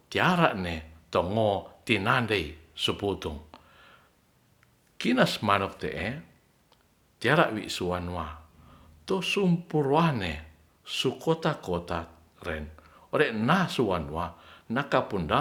tiara ne tongo tinandei sopotong kinas manuk te'e tiara wi suwanua tusu purane su kotak-kotak ren ore na suwanua nakapundang